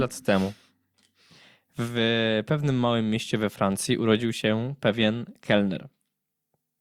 lat temu. W pewnym małym mieście we Francji urodził się pewien kelner.